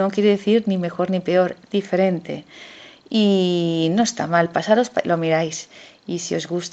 quiere decir ni mejor ni peor, diferente. Y no está mal, pasaros, lo miráis y si os gusta